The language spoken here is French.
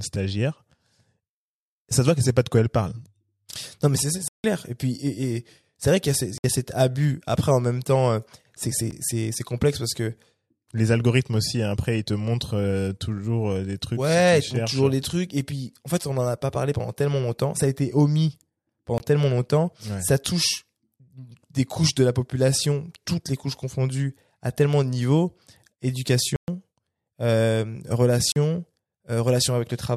stagiaire, ça se voit qu'elle sait pas de quoi elle parle. Non, mais c'est clair. Et puis, et, c'est vrai qu'il y, a cet abus. Après, en même temps, euh, c'est complexe parce que les algorithmes aussi, hein, après, ils te montrent euh, toujours euh, des trucs. Ouais, ils te toujours des trucs. Et puis, en fait, on n'en a pas parlé pendant tellement longtemps. Ça a été omis pendant tellement longtemps. Ça touche des couches de la population, toutes les couches confondues, à tellement de niveaux, éducation, euh, relations, euh, relations avec le